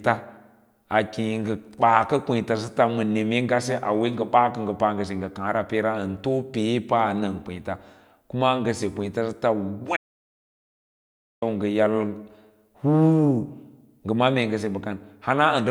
a keme ko ngə ɓaakə kwěěta bəta ma neme ngase auwe ngə kaã ngə bas kə ngal se ra ən to pe’e paa nəng kwěěta kuma ngə se kwěěta səts wâu ngə ma’à mee ngə se ɓəkan hara ə ndə